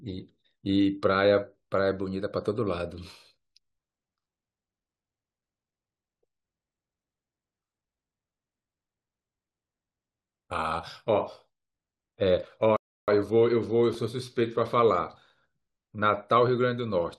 E, e praia, praia bonita para todo lado. Ah, ó, é, ó, eu vou, eu vou, eu sou suspeito para falar. Natal, Rio Grande do Norte.